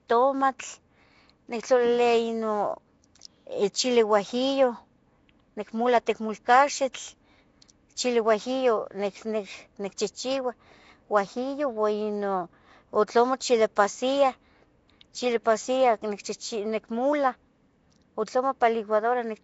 xitomatl, nictlolilia inon chile huajillo, nicmola techmolcaxitl Chile huajillo nichichiuah huajillo uan tlamo chile pasilla, chile pasilla nicmolah o tlamo ipa licuadora